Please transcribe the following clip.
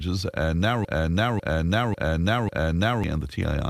verges, uh, narrowing and the TII